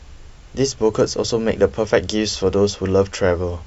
these bouquets also make the perfect gifts for those who love travel